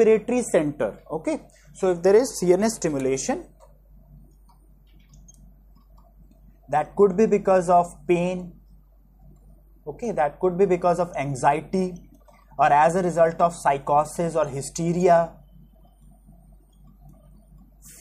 respiratory center, okay. So, if there is CNS stimulation, that could be because of pain, okay, that could be because of anxiety or as a result of psychosis or hysteria,